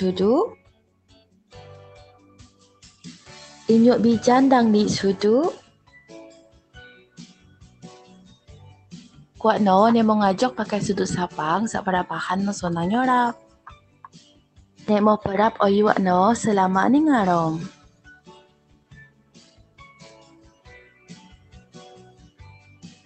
sudu. Inyok bijan dang di sudu. Kuat no ni mau ngajok pakai sudu sapang sak pada pahan no sonang nyorap. Nek mau perap oyu no selama ni ngarom.